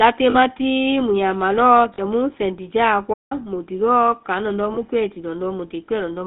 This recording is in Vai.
late ma ti, mu ya ma lɔɔ kɛmu sɛtija a koa, mu ti lɔɔ kaŋ lɔndɔ́, mu kuɛi ti lɔndɔ́, mu ti kuɛ lɔndɔ́